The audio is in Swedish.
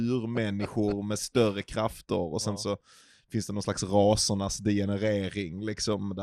urmänniskor med större krafter och sen ja. så finns det någon slags rasernas degenerering liksom